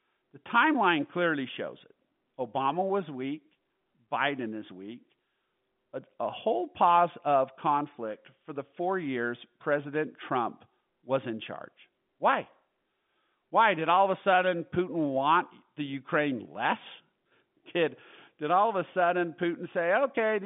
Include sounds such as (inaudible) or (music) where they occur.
The timeline clearly shows it. Obama was weak, Biden is weak. A, a whole pause of conflict for the four years President Trump was in charge. Why? Why did all of a sudden Putin want the Ukraine less? (laughs) Did, did all of a sudden Putin say, okay, the